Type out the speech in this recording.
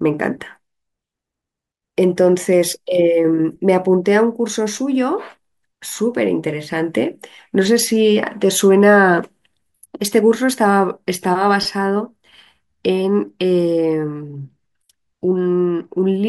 me encanta. Entonces, eh, me apunté a un curso suyo, súper interesante. No sé si te suena, este curso estaba, estaba basado en, eh, un, un